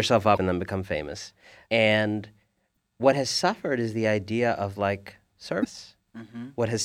yourself up and then become famous. And what has suffered is the idea of like service. Mm-hmm. What has